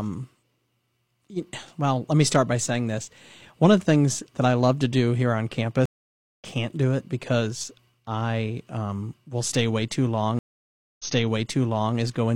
um, well, let me start by saying this. One of the things that I love to do here on campus, can't do it because I um, will stay way too long, is go